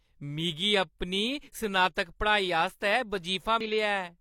मिगी अपनी स्नातक पढ़ाई आस्तै बजीफा मिलेआ ऐ।